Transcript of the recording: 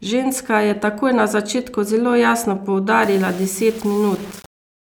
Ženska je takoj na začetku zelo jasno poudarila deset minut.